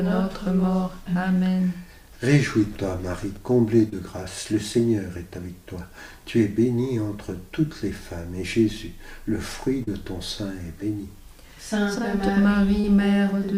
notre mort. Amen. Réjouis-toi, Marie, comblée de grâce, le Seigneur est avec toi. Tu es bénie entre toutes les femmes, et Jésus, le fruit de ton sein, est béni. Sainte Marie, Mère de